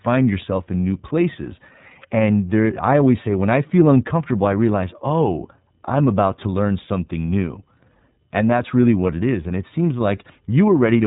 find yourself in new places. And there, I always say, when I feel uncomfortable, I realize, oh, I'm about to learn something new. And that's really what it is. And it seems like you were ready to